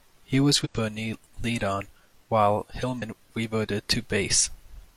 He was Bernie Leadon, while Hillman reverted to bass.